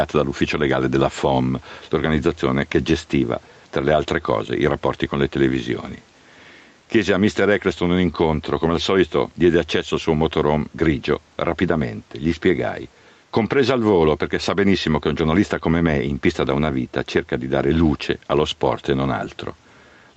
dall'ufficio legale della FOM, l'organizzazione che gestiva, tra le altre cose, i rapporti con le televisioni. Chiese a Mr. Eccleston un incontro, come al solito diede accesso al suo motorhome grigio, rapidamente, gli spiegai compresa al volo, perché sa benissimo che un giornalista come me, in pista da una vita, cerca di dare luce allo sport e non altro.